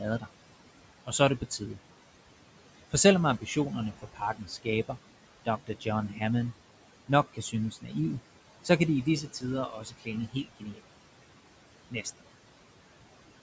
været der. Og så er det på tide. For selvom ambitionerne for parkens skaber, Dr. John Hammond, nok kan synes naiv, så kan de i disse tider også klinge helt genialt. Næsten.